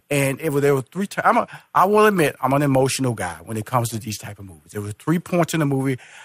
And it was there were three times. I'm a, i will admit I'm an emotional guy when it comes to these type of movies. There were three points in the movie.